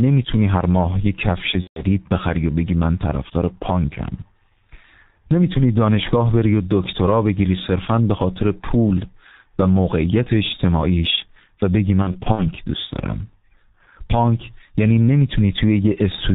نمیتونی هر ماه یه کفش جدید بخری و بگی من طرفدار پانکم نمیتونی دانشگاه بری و دکترا بگیری صرفا به خاطر پول و موقعیت اجتماعیش و بگی من پانک دوست دارم پانک یعنی نمیتونی توی یه